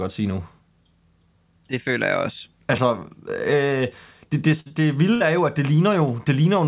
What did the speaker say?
godt sige nu. Det føler jeg også. Altså, øh, det, det, det vilde er jo, at det ligner jo, det ligner jo